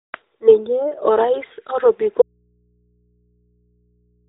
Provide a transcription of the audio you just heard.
Ninye orais otobiko